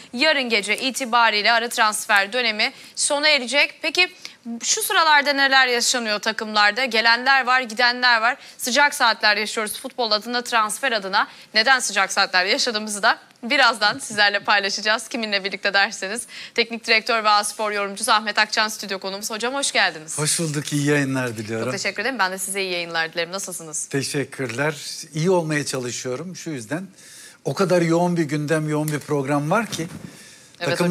Yarın gece itibariyle ara transfer dönemi sona erecek. Peki şu sıralarda neler yaşanıyor takımlarda? Gelenler var, gidenler var. Sıcak saatler yaşıyoruz futbol adına, transfer adına. Neden sıcak saatler yaşadığımızı da Birazdan sizlerle paylaşacağız. Kiminle birlikte derseniz. Teknik direktör ve spor yorumcusu Ahmet Akçan stüdyo konuğumuz. Hocam hoş geldiniz. Hoş bulduk. İyi yayınlar diliyorum. Çok teşekkür ederim. Ben de size iyi yayınlar dilerim. Nasılsınız? Teşekkürler. İyi olmaya çalışıyorum şu yüzden. O kadar yoğun bir gündem, yoğun bir program var ki. Evet